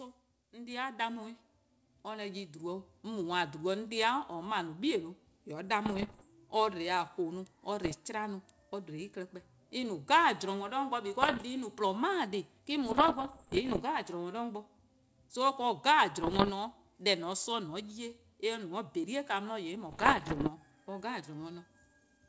'an 'de-di' 'da 'on 'weh, or 'da yi :dhlubor' 'o 'on mu-a, 'an 'de-di' or-: mor-: :a no-a 'bei' :yee' or 'da 'on 'weh, or dbo :koo: 'i or dbo 'chlan 'i, or dhen en klehkpeh, eh no zorn :we-eh 'jeh 'do 'an bo because deh+ :daa en no :porluh 'ma-dih-deh:+ 'do 'on bo :yee' eh no zorn :we-eh 'jeh 'do 'on bo, so 'ka zorn :we-eh 'jeh-a ne deh :on se 'sor :mor :on 'ye-eh 'de :bhoelie' 'ka 'di :yee' eh :mor zorn :we-eh 'jeh 'o, :kaa zorn :we-eh 'jeh-a ne.